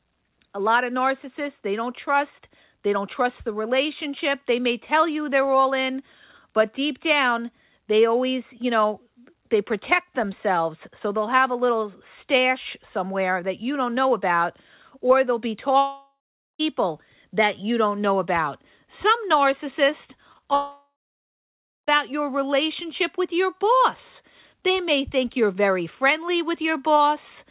A lot of narcissists, they don't trust. They don't trust the relationship. They may tell you they're all in, but deep down, they always, you know, they protect themselves. So they'll have a little stash somewhere that you don't know about, or they'll be talking people that you don't know about. Some narcissists are about your relationship with your boss. They may think you're very friendly with your boss.